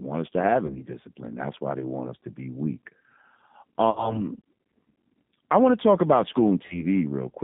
want us to have discipline. That's why they want us to be weak. Um, I want to talk about Scoon and TV real